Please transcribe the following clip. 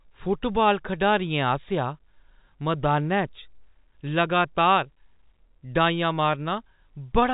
football खढारियें आसेआ मदानै च लगातार डाइयां मारना बड़ा